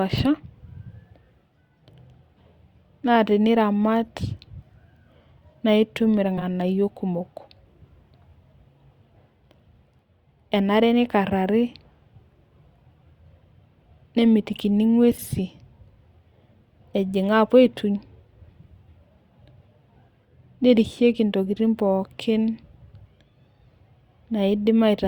aidapasha. naa teniramat naa itum ilnganayio kumok. nemitikini ing'uesien, nerisheki ntokitin pookin, naidim